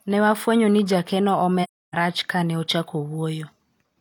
ne wafwenyo ni jakeno omer marach kane ochako wuoyo